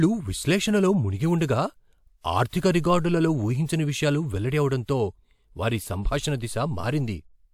విశ్లేషణలో మునిగి ఉండగా, ఆర్థిక రికార్డులలో ఊహించని విషయాలు వెల్లడి అవడంతో వారి సంభాషణ దిశ మారింది.